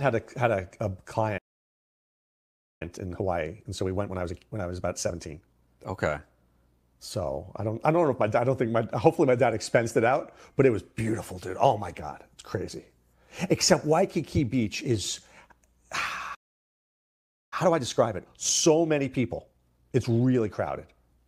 had a had a, a client in Hawaii, and so we went when I was a, when I was about seventeen. Okay. So I don't I don't know if my dad, I don't think my hopefully my dad expensed it out, but it was beautiful, dude. Oh my god, it's crazy. Except Waikiki Beach is how do I describe it? So many people. It's really crowded.